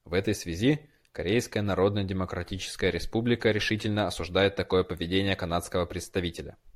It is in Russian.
В этой связи Корейская Народно-Демократическая Республика решительно осуждает такое поведение канадского представителя.